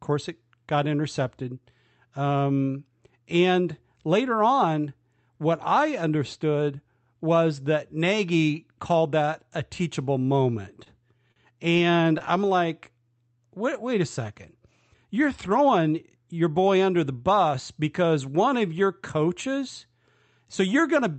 course, it got intercepted. Um, and later on, what I understood was that Nagy called that a teachable moment. And I'm like, wait, wait a second. You're throwing your boy under the bus because one of your coaches. So you're going to